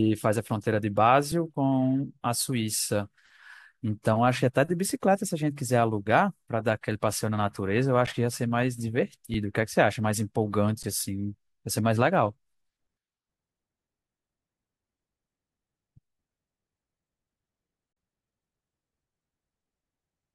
faz a fronteira de Basel com a Suíça. Então, acho que até de bicicleta, se a gente quiser alugar para dar aquele passeio na natureza, eu acho que ia ser mais divertido. O que é que você acha? Mais empolgante assim, ia ser mais legal.